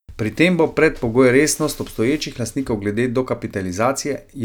Pri tem bo predpogoj resnost obstoječih lastnikov glede dokapitalizacije,